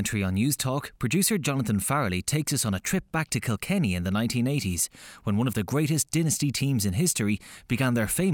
on Newstalk, producer Jonathan Farrelly takes us on a trip back to Kilkenny in the 1980s, when one of the greatest dynasty teams in history began their famous